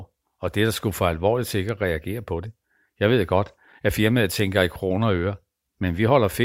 og det der skulle for alvorligt til at reagere på det. Jeg ved godt, at firmaet tænker i kroner og øre, men vi holder